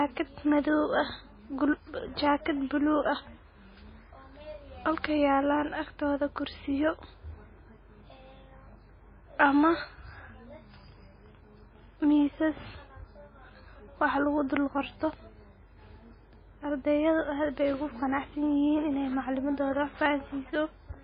jakad blue ah ,halka yelan agtoda kursiya ama misas wax lagu dhul qorto, ardayadha aad bey ogu qanac sanyihin iney macalimadodha wax fahansiso.